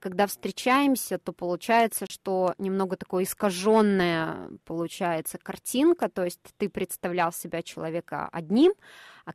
когда встречаемся, то получается, что немного такое искаженная получается картинка, то есть ты представлял себя человека одним, а